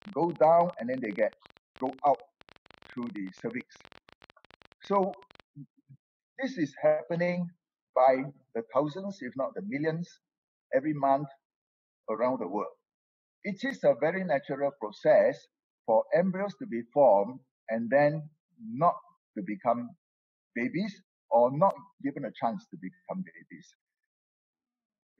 go down and then they get go out through the cervix. So this is happening by the thousands, if not the millions, every month around the world. It is a very natural process for embryos to be formed and then not to become babies or not given a chance to become babies.